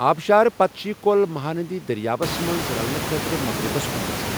آبشار پتہٕ چھِ یہِ کۄل مہاندی دریاوَس منٛز رَلنہٕ خٲطرٕ مغرِبَس کُن وَسان۔